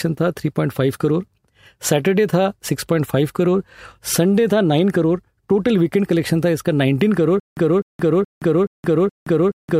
था three point five crore Saturday था six point five crore Sunday था nine crore total weekend collection था इसका 19 करोड़